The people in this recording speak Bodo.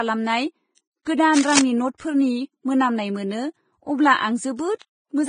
खालामनाय गोदान रांनि न'टफोरनि मोनामनाय मोनो अब्ला आं जोबोद मोजां